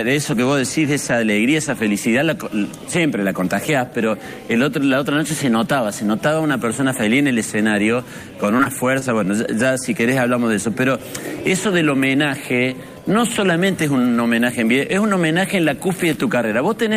eso que vos decís, esa alegría, esa felicidad, siempre la contagiás, pero el otro, la otra noche se notaba, se notaba una persona feliz en el escenario, con una fuerza, bueno, ya, si querés hablamos de eso, pero eso del homenaje no solamente es un homenaje en vida, es un homenaje en la cúspide de tu carrera. Vos tenés